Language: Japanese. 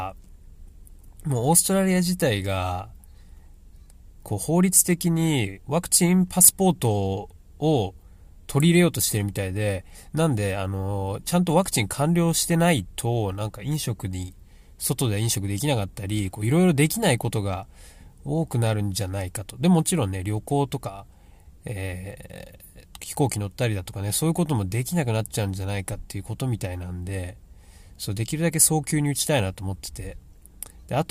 もうオーストラリア自体が、こう、法律的にワクチンパスポートを取り入れようとしてるみたいで、なんで、あの、ちゃんとワクチン完了してないと、なんか飲食に、外で飲食できなかったり、いろいろできないことが多くなるんじゃないかと。で、もちろんね、旅行とか、えー、飛行機乗ったりだとかね、そういうこともできなくなっちゃうんじゃないかっていうことみたいなんで、そう、できるだけ早急に打ちたいなと思ってて。で、あと